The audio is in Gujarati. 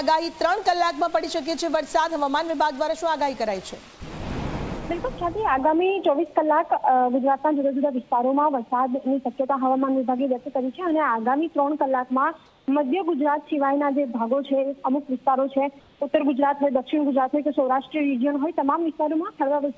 આગાહી ત્રણ કલાકમાં પડી શકે છે વરસાદ હવામાન વિભાગ દ્વારા શું આગાહી કરાઈ છે બિલકુલ સાથે આગામી ચોવીસ કલાક ગુજરાતના જુદા જુદા વિસ્તારોમાં વરસાદની શક્યતા હવામાન વિભાગે વ્યક્ત કરી છે અને આગામી ત્રણ કલાકમાં મધ્ય ગુજરાત સિવાયના જે ભાગો છે અમુક વિસ્તારો છે ઉત્તર ગુજરાત હોય દક્ષિણ ગુજરાત હોય કે સૌરાષ્ટ્ર રિજિયન હોય તમામ વિસ્તારોમાં હળવા